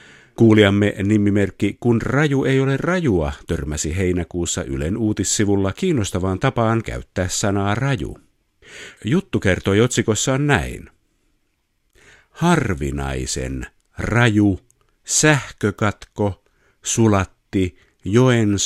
Kuulijamme nimimerkki Kun raju ei ole rajua törmäsi heinäkuussa Ylen uutissivulla kiinnostavaan tapaan käyttää sanaa raju. Juttu kertoi otsikossaan näin. Harvinaisen, raju, sähkökatko, sulatti, Joensuun,